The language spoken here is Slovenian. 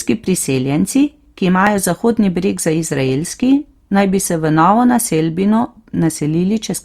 priseljenci, ki imajo Zahodni breg za izraelski, naj bi se v novo naselbino naselili čez